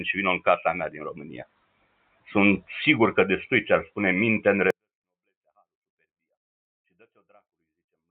și vin în casa mea din România. Sunt sigur că destui ce ar spune minte în redăți